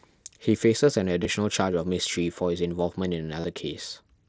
he faces an additional charge of mischief for his involvement in another case